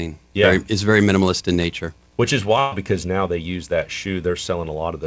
Yeah, very, it's very minimalist in nature which is wild because now they use that shoe. They're selling a lot of those